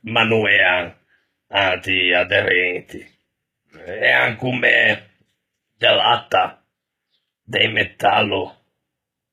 ma no ean antiaderenti, ean comme de latta, de un metallo,